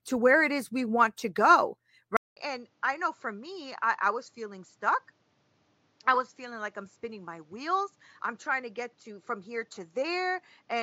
to where it is we want to go right and i know for me i, I was feeling stuck I was feeling like I'm spinning my wheels. I'm trying to get to from here to there and